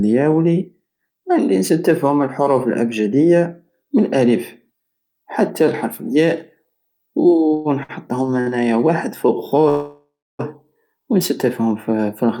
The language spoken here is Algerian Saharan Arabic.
دياولي وعل- نستفهم بالحروف الأبجدية من الألف حتى لحرف الياء ونحطهم أنيا واحد فوق خوه ونستفهم فل-